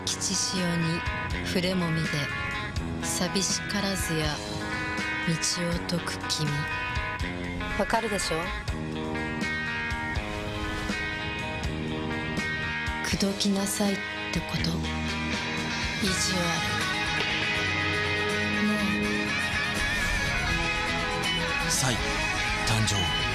き血潮に触れもみで寂しからずや道を解く君わかるでしょ口説きなさいってこと意地悪ねえサイ誕生